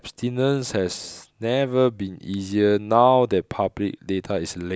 abstinence has never been easier now that public data is